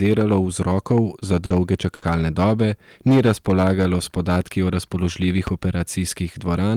vzrokov za dolge čakalne dobe, ni razpolagalo s podatki o razpoložljivih operacijskih dvoranah,